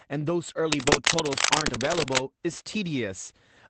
and those early vote totals aren't available is tedious.